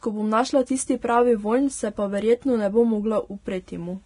ko bom našla tisti pravi vonj, se pa verjetno ne bom mogla upreti mu ...